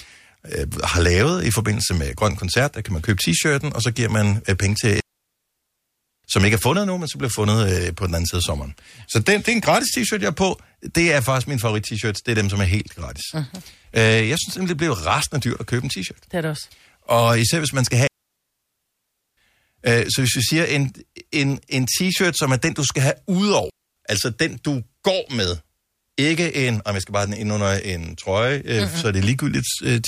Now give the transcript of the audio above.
har lavet i forbindelse med Grøn Koncert. Der kan man købe t-shirten, og så giver man øh, penge til som ikke er fundet nu, men så bliver fundet øh, på den anden side af sommeren. Så det, det er en gratis t-shirt, jeg er på. Det er faktisk min favorit t-shirt. Det er dem, som er helt gratis. Uh-huh. jeg synes simpelthen, det blev resten af dyrt at købe en t-shirt. Det er det også. Og især hvis man skal have Øh, så hvis vi siger en, en, en t-shirt, som er den, du skal have udover, altså den, du går med, ikke en, om jeg skal bare den ind under en trøje, øh, mm-hmm. så er det ligegyldigt øh,